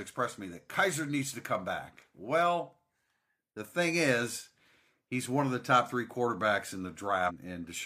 expressed to me that Kizer needs to come back. Well, the thing is, he's one of the top three quarterbacks in the draft and, and